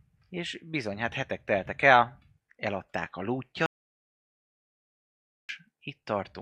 És bizony, hát hetek teltek el, eladták a lútjaikat, és itt tartunk